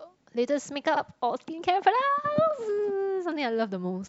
latest makeup or skincare product um something I love the most